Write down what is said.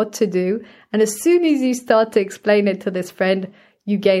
what to do? And as soon as you start to explain it to this friend, you gain